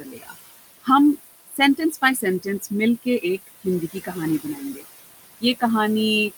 चलेगा हम sentence by sentence मिल के एक हिंदी की कहानी बनाएंगे ये कहानी